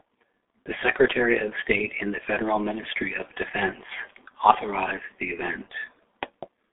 The Secretary of State in the Federal Ministry of Defence, authorized the event.